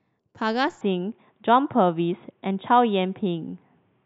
Parga Singh John Purvis and Chow Yian Ping